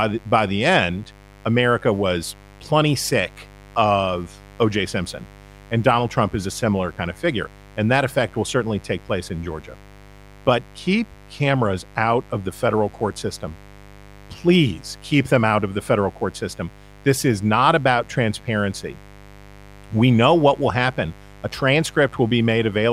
the, by the end, America was plenty sick of O.J. Simpson and Donald Trump is a similar kind of figure. And that effect will certainly take place in Georgia. But keep cameras out of the federal court system. Please keep them out of the federal court system. This is not about transparency. We know what will happen. A transcript will be made available.